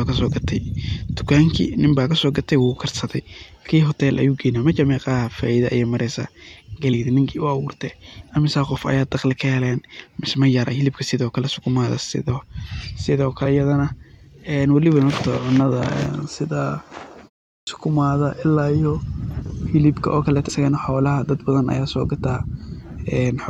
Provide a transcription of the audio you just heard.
dukan, dukanki ninba kaso gateey wuu karsadey , kii hotel ayuu geynaya mesha meqo faido ayey maresa ,dagli badan ayey kahelen ,sidokale xilibka iyo sukumada waliba okaleto dad badan ayaa sogataan